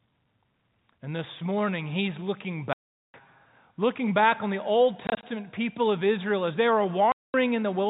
And this morning, he's looking looking back on the Old Testament people of Israel as they were wandering in the